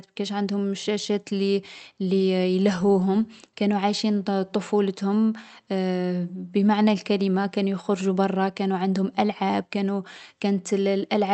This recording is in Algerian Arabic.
ماكانش عندهم الشاشات لي يـ لي يـ يلهوهم. كانو عايشين طفولتهم. بمعنى الكلمة، كانو يخرجو برا، كانو عندهم ألعاب، كانو كانت الـ الألعاب